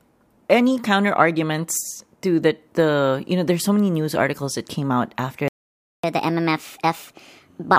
Any counter arguments to that? The you know, there's so many news articles that came out after the MMFF box